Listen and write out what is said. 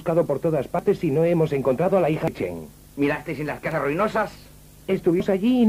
buscado por todas partes y no hemos encontrado a la hija de Chen. ¿Mirasteis en las casas ruinosas? Estuvimos allí y